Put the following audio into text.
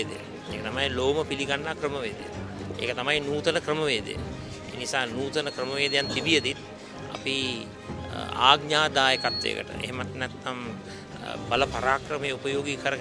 ඒක තමයි ලෝම පිළිගන්නා ක්‍රමවේදය. ඒක තමයි නූතන ක්‍රමවේදය. නිසා නූතන ක්‍රමවේදයන් තිබියදත් අපි ආග්ඥාදායකත්වයකට එහෙමත් නැත්නම් බල පරාක්‍රමය උපයෝගී